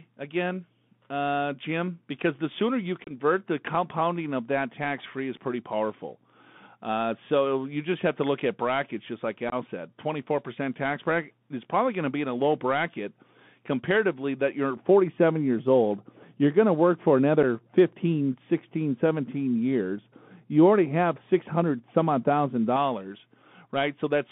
again, uh, Jim, because the sooner you convert, the compounding of that tax free is pretty powerful. Uh, so you just have to look at brackets, just like Al said. 24% tax bracket is probably going to be in a low bracket comparatively that you're 47 years old, you're going to work for another 15, 16, 17 years. You already have 600 some odd thousand dollars, right? So that